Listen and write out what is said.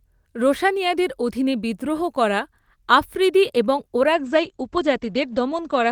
রোশানিয়াদের অধীনে বিদ্রোহ করা আফ্রিদি এবং ওরাকজাই উপজাতিদের দমন করা